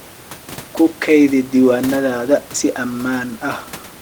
Ku keydi diiwaannadaada si ammaan ah.